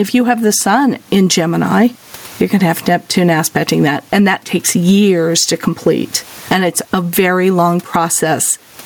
if you have the sun in Gemini, you can have Neptune aspecting that, and that takes years to complete. And it's a very long process